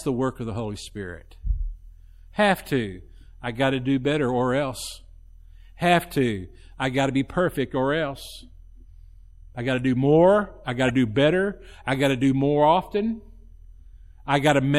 the work of the Holy Spirit. Have to. I got to do better or else. Have to. I got to be perfect or else. I got to do more. I got to do better. I got to do more often. I got to